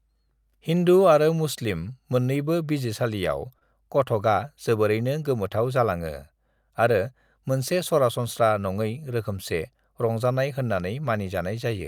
"हिन्दु आरो मुस्लिम मोननैबो बिजिरसालियाव, कथकआ जोबोरैनो गोमोथाव जालाङो आरो मोनसे सरासनस्रा नंङै रोखोमसे रंजानाय होननानै मानि जानाय जायो।"